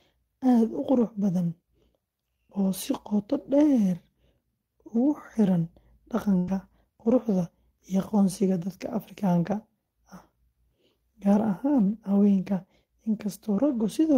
aad u qurux badan oo si qoto dheer ugu xidhan dhaqanka, quruxda iyo aqoonsiga dadka Afrikaanka ah, gaar ahaan haweenka, inkastoo raggu sidoo